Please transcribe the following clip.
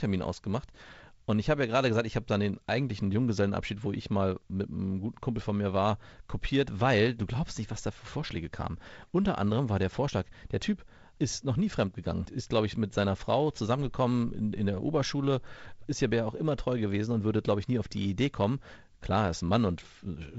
ausgemacht und ich habe ja gerade gesagt, ich habe dann den eigentlichen Junggesellenabschied, wo ich mal mit einem guten Kumpel von mir war, kopiert, weil du glaubst nicht, was da für Vorschläge kamen. Unter anderem war der Vorschlag, der Typ ist noch nie fremdgegangen, ist, glaube ich, mit seiner Frau zusammengekommen in, in der Oberschule, ist ja auch immer treu gewesen und würde, glaube ich, nie auf die Idee kommen. Klar, er ist ein Mann und